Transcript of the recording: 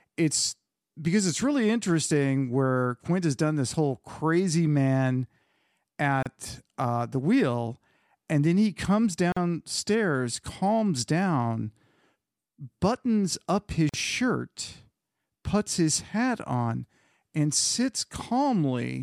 it's because it's really interesting where Quint has done this whole crazy man at uh, the wheel, and then he comes downstairs, calms down, buttons up his shirt, puts his hat on, and sits calmly